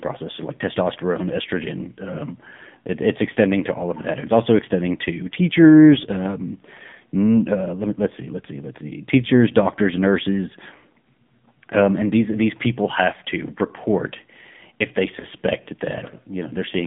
process, so like testosterone, estrogen. Um, it, it's extending to all of that. It's also extending to teachers. Um, uh, let me, let's see, let's see, let's see. Teachers, doctors, nurses, um, and these these people have to report if they suspect that you know they're seeing